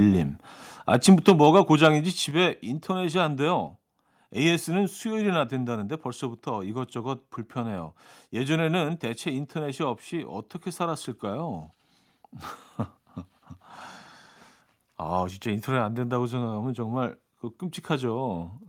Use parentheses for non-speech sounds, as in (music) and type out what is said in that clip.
아침부터 뭐가 고장인지 집에 인터넷이 안 돼요. AS는 수요일이나 된다는데 벌써부터 이것저것 불편해요. 예전에는 대체 인터넷이 없이 어떻게 살았을까요? (laughs) 아, 진짜 인터넷 안 된다고 생각하면 정말 그 끔찍하죠.